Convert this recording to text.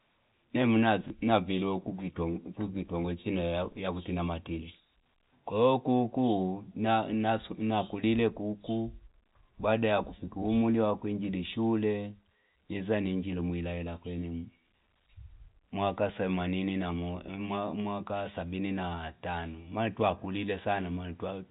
Nabilo kukitongo itina ya kutinamatiri. Kuu kuu, na kulile kuu kuu, Bada ya kufikuhumuli wako injili shule, Yeza nijilo mwisho kwenye mwa. Mwaka semanini na moja- mwaka sabini na tano. Mwali tuwa kulile sana, mwali